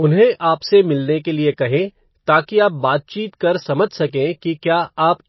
उन्हें आपसे मिलने के लिए कहें ताकि आप बातचीत कर समझ सकें कि क्या आप